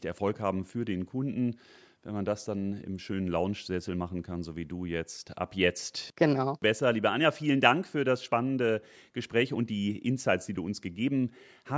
Erfolg haben für den Kunden? wenn man das dann im schönen Lounge-Sessel machen kann, so wie du jetzt, ab jetzt. Genau. Besser, liebe Anja, vielen Dank für das spannende Gespräch und die Insights, die du uns gegeben